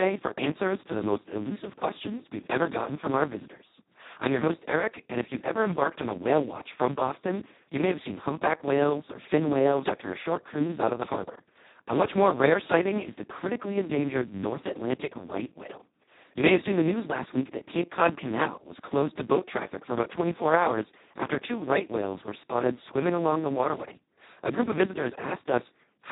for answers to the most elusive questions we've ever gotten from our visitors. I'm your host, Eric, and if you've ever embarked on a whale watch from Boston, you may have seen humpback whales or fin whales after a short cruise out of the harbor. A much more rare sighting is the critically endangered North Atlantic right whale. You may have seen the news last week that Cape Cod Canal was closed to boat traffic for about 24 hours after two right whales were spotted swimming along the waterway. A group of visitors asked us how